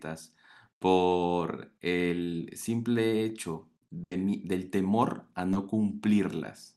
metas por el simple hecho del temor a no cumplirlas